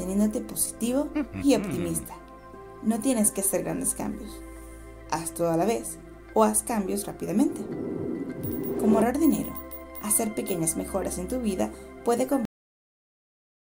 manteniéndote positivo y optimista. No tienes que hacer grandes cambios. Haz todo a la vez o haz cambios rápidamente. Como ahorrar dinero, hacer pequeñas mejoras en tu vida puede convertirse grandes